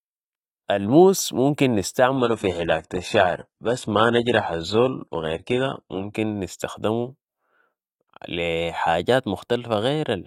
الموس ممكن نستعملو في حلاقة الشعر، بس ما نجرح الزول غير كده ممكن الناس نستخدمو لي حاجات مختلفه غير